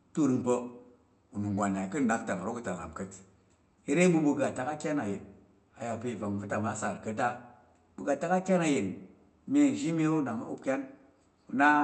uɓa wang yə ka̱ ndaktau nro ka̱ ta lap ka̱t. Ire ɓu ɓu ga atak akan a’yan, ayə pa̱, ivang va̱ta mma sar ka̱t ə. Bu mye nzhi mye u’kgan, ɓu na